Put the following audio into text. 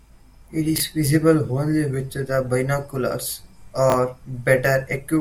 It is visible only with binoculars or better